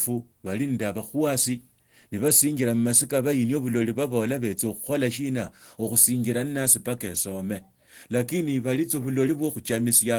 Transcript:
bali nende abakhwasi nabasinjira mumasika nibahihia nnasi mbaka esome lakini bwali tsa bulali bwa khuchamisia